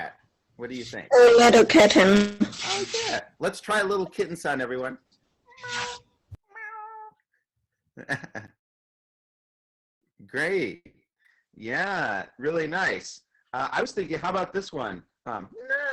What do you think? A little kitten. Oh, yeah. Let's try a little kitten sound, everyone. Great. Yeah, really nice. Uh, I was thinking, how about this one? Um,